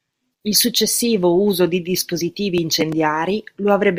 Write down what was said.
Il successivo uso di dispositivi incendiari lo avrebbe